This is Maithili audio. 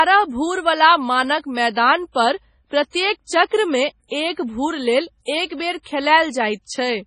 भूर वला मानक मैदान पर प्रत्येक चक्रमे एक भूर लेल एक बेर खेलायल जाइत छै।